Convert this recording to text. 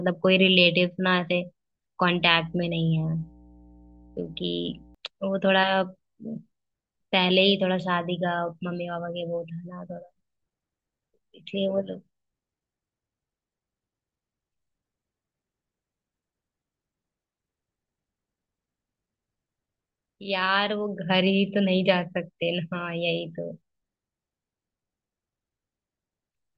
मतलब कोई रिलेटिव ना ऐसे कांटेक्ट में नहीं है क्योंकि वो थोड़ा पहले ही थोड़ा शादी का मम्मी पापा के वो था ना थोड़ा इसलिए वो लोग यार वो घर ही तो नहीं जा सकते ना हाँ यही तो